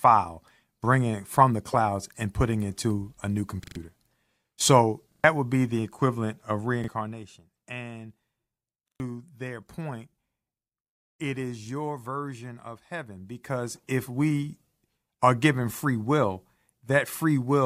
file, bringing it from the clouds and putting it to a new computer. So that would be the equivalent of reincarnation. And to their point, it is your version of heaven because if we are given free will, that free will